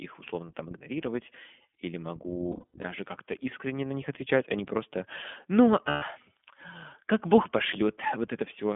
их условно там игнорировать, или могу даже как-то искренне на них отвечать, а не просто, ну, а, как бог пошлет, вот это все